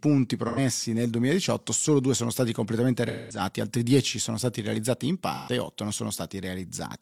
punti promessi nel 2018, solo due sono stati completamente realizzati, altri 10 sono stati realizzati in parte e 8 non sono stati realizzati,